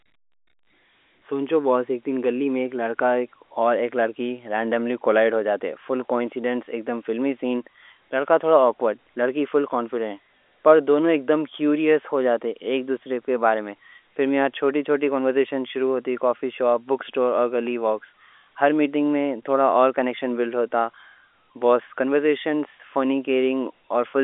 سنو بوس، ایک دن گلی میں ایک لڑکا اور ایک لڑکی رینڈم لی کولائیڈ ہو جاتے. فل کوئنسیڈنس، ایک دم فلمی سین. لڑکا تھوڑا آکوَرڈ، لڑکی فل کانفیڈنٹ. پر دونوں ایک دم کیوریس ہو جاتے ایک دوسرے کے بارے میں. پھر میاں چھوٹی چھوٹی کنورسیشن شروع ہوتی. کافی شاپ، بک اسٹور اور گلی واکس. ہر میٹنگ میں تھوڑا اور کنیکشن بِلڈ ہوتا. بوس، کنورسیشن فنی، کیئرنگ اور فل